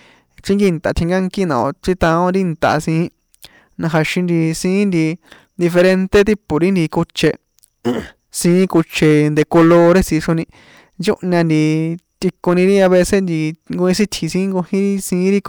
chrínkí nta tjinkánkí na o̱ chrítaón ri nta a siín na kja̱xin nti siín nti diferente tipo ri nti koche jjj siín koche de colores tsixroni nchóhña nti tꞌikoni ri a vece nti nkojín sin tji̱ sin nkojín ri siín ri